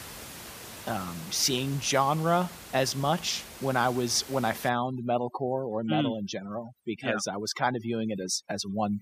um, seeing genre as much when I was when I found metalcore or hmm. metal mm. in general because yeah. I was kind of viewing it as as one